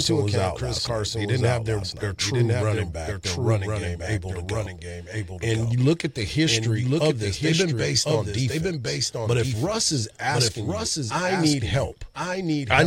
into account Chris Carson was out last night. They didn't have their their true running back, their running game able to go. And you look at the history of this, they've been based on defense. But if Russ is asking you, I need